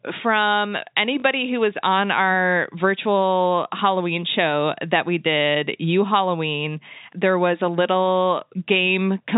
from anybody who was on our virtual Halloween show that we did, You Halloween, there was a little game